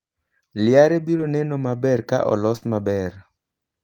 Liare biro neno maber ka olos maber.